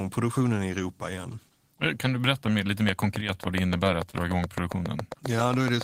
produktionen i Europa igen. Eh, kan du berätta mer, lite mer konkret vad det innebär att dra igång produktionen? Ja, då är det så. Vi har